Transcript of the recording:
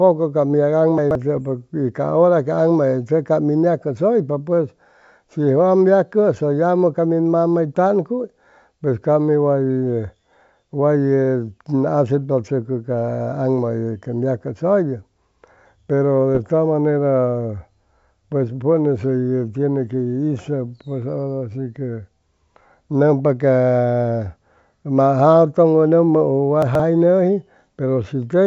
apoco cap mit yag aŋmayʉtʉpa ca hora ca aŋmayetʉg cap min yacʉsʉypa pues shi wam yacʉsʉ ʉ yamʉ ca min mama hʉy taŋcuy pues ca mi way way aceptachʉcʉ ca aŋmayʉye quen yacʉsʉyʉ pero de todas manera pues pʉn'is hʉy tiene quey hizʉ pues hora si que nʉmpa ca ma jatʉŋ nʉmpa u wa jay nʉji pero shi tec